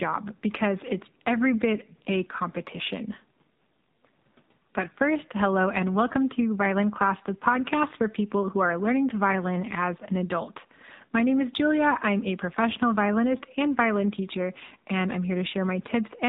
job, because it's every bit a competition. But first, hello and welcome to Violin Class, the podcast for people who are learning the violin as an adult. My name is Julia. I'm a professional violinist and violin teacher, and I'm here to share my tips and